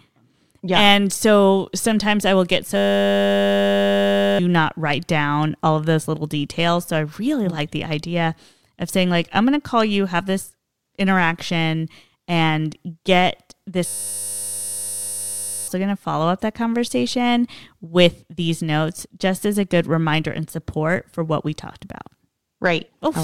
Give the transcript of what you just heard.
Yeah. And so sometimes I will get so do not write down all of those little details. So I really mm-hmm. like the idea of saying, like, I'm going to call you, have this interaction, and get this also going to follow up that conversation with these notes just as a good reminder and support for what we talked about. Right. Oh, I